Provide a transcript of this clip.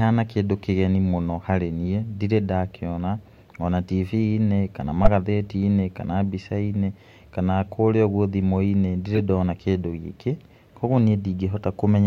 kĩhana kĩndũ kĩgeni mũno harĩ niĩ ndirĩ ndakĩona ona tibi-inĩ kana magathĩti-inĩ kana mbica-inĩ kana kũrĩa ũguo thimũ-inĩ ndirĩ ndona kĩndũ gĩkĩ kwoguo nĩe ndingĩhota kũmenya